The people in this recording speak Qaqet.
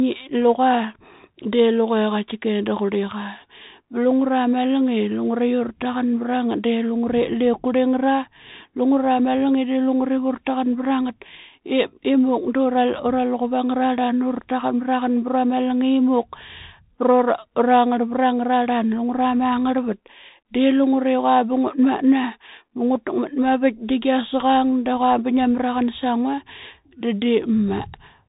luqa de luqe qaitkiqa dqurliqa. Blungra nalngi iura taqu brangt de lungre qaitkiqa lequrlingra de vurataqn brangt imuk luqup an ma ngarvat angra rlan. Lungra ma ngarlvat deve ngut matna mavitk de dia saqang dqua binga mraqn sangua de dii ma.